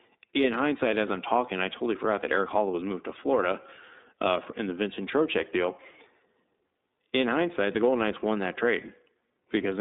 in hindsight, as I'm talking, I totally forgot that Erik Haula was moved to Florida uh, in the Vincent Trocheck deal. In hindsight, the Golden Knights won that trade because